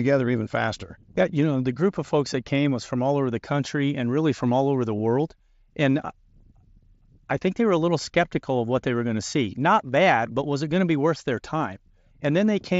together even faster yeah you know the group of folks that came was from all over the country and really from all over the world and i think they were a little skeptical of what they were going to see not bad but was it going to be worth their time and then they